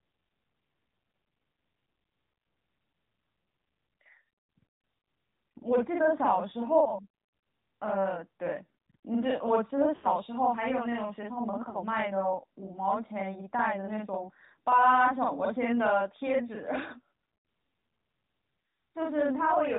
我记得小时候。呃，对，你这我记得小时候还有那种学校门口卖的五毛钱一袋的那种巴啦啦小魔仙的贴纸，就是它会有